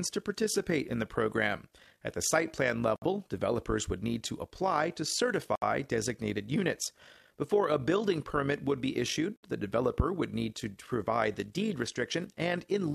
to participate in the program. At the site plan level, developers would need to apply to certify designated units. Before a building permit would be issued, the developer would need to provide the deed restriction and in